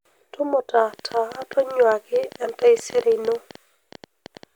Tumuta taa tonyuaki entaisere ino.